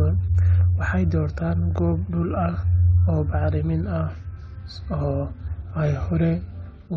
waxay doortaan goobo dhul ah oo bacrin ah oo ay hore